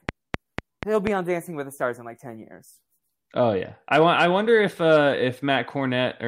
he'll be on Dancing with the Stars in like ten years. Oh yeah, I want. I wonder if uh if Matt Cornett